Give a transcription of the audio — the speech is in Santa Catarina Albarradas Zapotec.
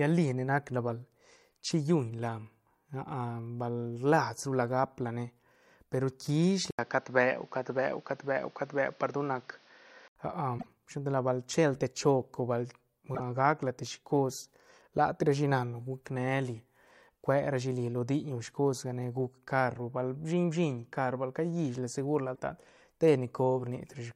lla li ne nac la bal chillunla bal rlas ru la gap lane pe ru quish la cat beu cad beu cad beu cat beu par don nac shi lo gan tal la bal che la te choch o bal gac la te shicos la ti rashi nan guc ne li cuerashi li lo diñ shi cos gane guc car o bal bshiñ-bshiñ car bal callishla segur gan tal te ni coob rnis rashi